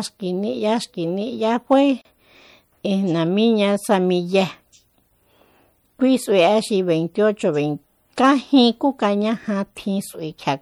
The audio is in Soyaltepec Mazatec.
xki ni'ya xki ni'ya fae ijin namiña sa miyé kui s'ui'exi beintiocho bein kagin ku kañaja tjin s'ui kjiakua